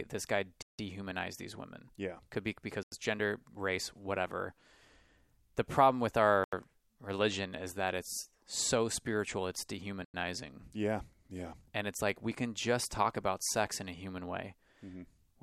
this guy dehumanized these women yeah could be because gender race whatever the problem with our religion is that it's so spiritual it's dehumanizing yeah yeah and it's like we can just talk about sex in a human way mm-hmm.